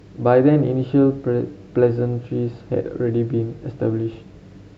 by then initial pleasantries had already been established